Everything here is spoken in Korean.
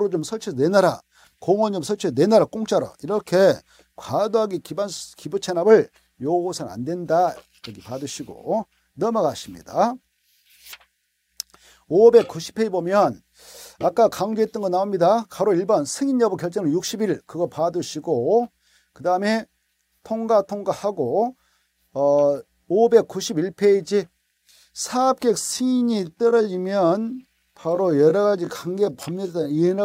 좀 설치해서 내놔라, 공원 좀 설치해서 내놔라, 공짜로 이렇게 과도하게 기반, 기부 체납을 요것은 안 된다. 여기 받으시고 넘어가십니다. 5 9 0페 보면 아까 강조했던 거 나옵니다. 가로 1번 승인 여부 결정은 60일 그거 받으시고 그 다음에 통과 통과하고 어 591페이지 사업계 승인이 떨어지면 바로 여러 가지 관계 법률에 대한 인허가